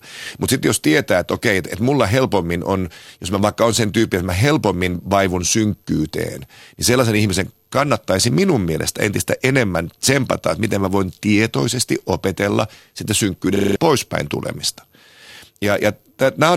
Mutta sitten jos tietää, että okei, että et mulla helpommin on, jos mä vaikka on sen tyyppi, että mä helpommin vaivun synkkyyteen, niin sellaisen ihmisen kannattaisi minun mielestä entistä enemmän tsempata, että miten mä voin tietoisesti opetella sitä synkkyydestä poispäin tulemista. Ja, ja nämä on